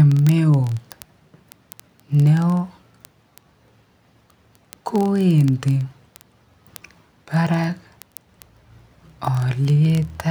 kemeut neoo kowendi barak olietab